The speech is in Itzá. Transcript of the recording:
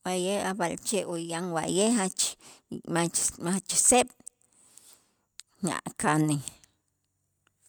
Wa'ye' a' b'a'alche o yan wa'ye' jach mach mach seeb' a' kanej.